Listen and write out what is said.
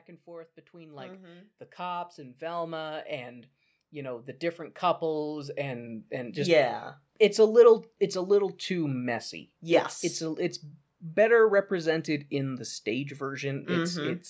and forth between like mm-hmm. the cops and Velma and you know the different couples and and just yeah. It's a little it's a little too messy. Yes. It's it's, a, it's better represented in the stage version. It's mm-hmm. it's